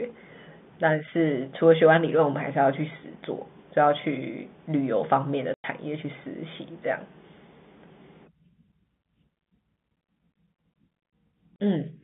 但是除了学完理论，我们还是要去实做，就要去旅游方面的产业去实习，这样